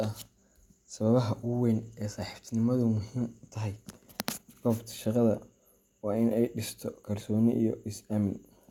ah sababaha ugu waaweyn ee saaxiibtinimadu muhiim ugu tahay goobta shaqada waa in ay dhisto kalsooni iyo is aamin.